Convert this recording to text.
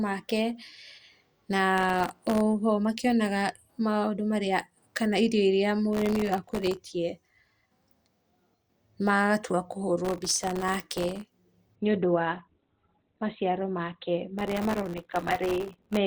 make, na oho makĩonaga maũndũ marĩa kana indo iria mũrĩmi ũyũ akũrĩtie matua kũhũrwo mbica nake nĩ ũndũ wa maciaro make marĩa maroneka marĩ